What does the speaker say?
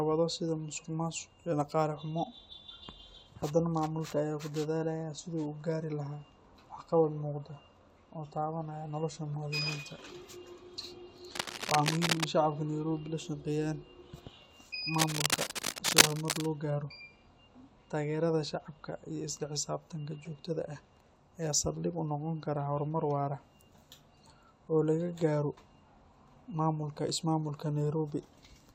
caqabado sida musuqmaasuq iyo dhaqaale xumo, haddana maamulka ayaa ku dadaalaya sidii uu u gaari lahaa waxqabad muuqda oo taabanaya nolosha muwaadiniinta. Waxaa muhiim ah in shacabka Nairobi ay la shaqeeyaan maamulka si horumar loo gaaro. Taageerada shacabka iyo isla xisaabtanka joogtada ah ayaa saldhig u noqon kara horumar waara oo laga gaaro maamulka ismaamulka Nairobi.